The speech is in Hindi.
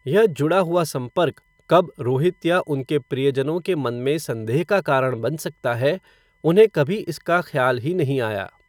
यह जुडा हुआ संपर्क, कब रोहित या उनके प्रियजनों के मन में, संदेह, का कारण, बन सकता है, उन्हे कभी इसका, ख्याल ही नही आया